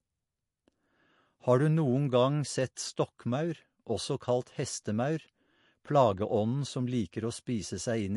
Har du noen gang sett stokkmaur, også kalt hestemaur, plageånden som liker å spise seg inn